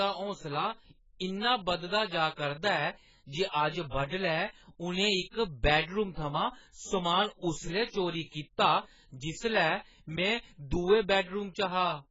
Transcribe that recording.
दा हौसला इन्ना बधदा जा करदा ऐ जे अज्ज बडलै उʼनें इक बैड्डरूम थमां समान उसलै चोरी कीता जिसलै में दुए बैड्डरूम च हा । (नागरिक)